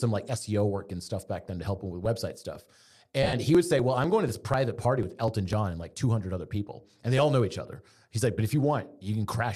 some like SEO work and stuff back then to help him with website stuff. And he would say, Well, I'm going to this private party with Elton John and like 200 other people, and they all know each other. He's like, But if you want, you can crash